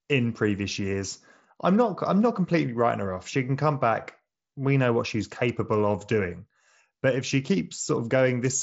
in previous years I'm not I'm not completely writing her off. She can come back. We know what she's capable of doing. But if she keeps sort of going this